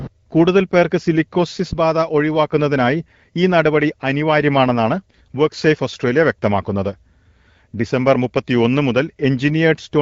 കൂടുതൽ പേർക്ക് സിലിക്കോസിസ് ബാധ ഒഴിവാക്കുന്നതിനായി ഈ നടപടി അനിവാര്യമാണെന്നാണ് വർക്ക് സേഫ് ഓസ്ട്രേലിയ വ്യക്തമാക്കുന്നത് ഡിസംബർ മുപ്പത്തിയൊന്ന് മുതൽ എഞ്ചിനീയേഡ് സ്റ്റോൺ